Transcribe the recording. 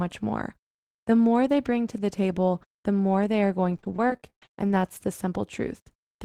much more. The more they bring to the table, the more they are going to work, and that's the simple truth.